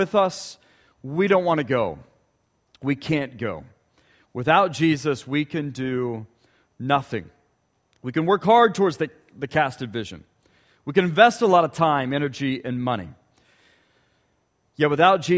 with us, we don't want to go. We can't go. Without Jesus, we can do nothing. We can work hard towards the, the casted vision. We can invest a lot of time, energy, and money. Yet without